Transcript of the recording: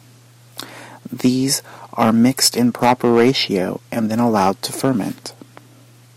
These are mixed in proper ratio and then allowed to ferment.